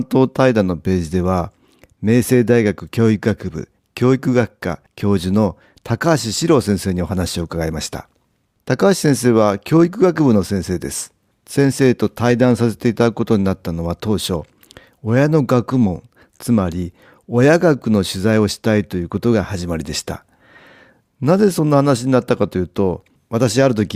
東対談のページでは、明星大学教育学部教育学科教授の高橋史郎先生にお話を伺いました。高橋先生は教育学部の先生です。先生と対談させていただくことになったのは当初、親の学問、つまり親学の取材をしたいということが始まりでした。なぜそんな話になったかというと、私ある時